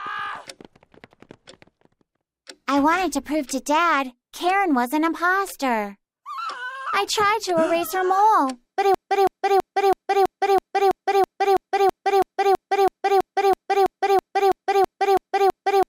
I wanted to prove to Dad Karen was an imposter. I tried to erase her mole, but it